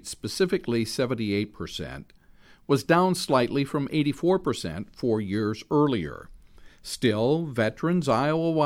specifically 78%, was down slightly from 84% four years earlier. Still, veterans Iowa